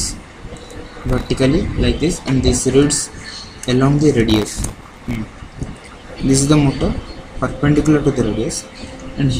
vertically like this and this rotates along the radius hmm. this is the motor perpendicular to the radius and